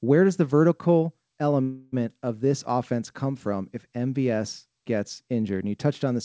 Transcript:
Where does the vertical element of this offense come from if MVS gets injured? And you touched on this